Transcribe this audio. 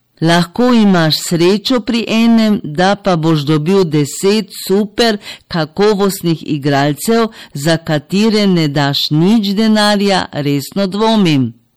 Lahko imaš srečo pri enem, da pa boš dobil deset super kakovostnih igralcev, za katere ne daš nič denarja, resno dvomim.